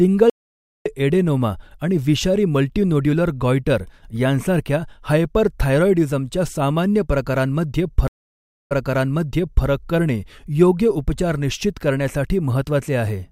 Single adenoma आणि विषारी multinodular goitre यांसारख्या हायपरथायरॉईडीझमच्या सामान्य प्रकारांमध्ये फरक करणे योग्य उपचार निश्चित करण्यासाठी महत्वाचे आहे.